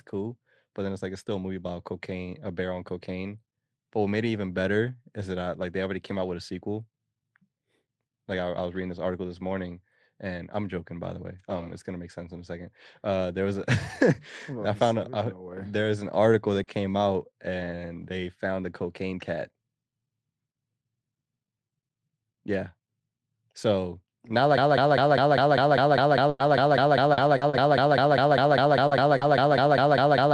cool. But then it's like it's still a movie about cocaine, a bear on cocaine. But what made it even better is that I, like they already came out with a sequel like I, I was reading this article this morning and I'm joking by the way. Um, it's gonna make sense in a second. Uh, there was a I found a, a no there is an article that came out and they found a cocaine cat. Yeah, so not like